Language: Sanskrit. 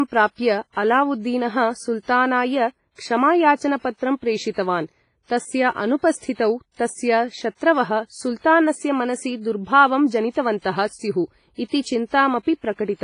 प्राप्य, अलावुद्दीनः सुल्तानाय क्षमायाचनपत्रं प्रेषितवान्, तस्य अनुपस्थितौ, तस्य शत्रवः सुल्तानस्य मनसि दुर्भावं जनितवन्तः स्युः इति चिन्ताम् अपि प्रकटितवान्।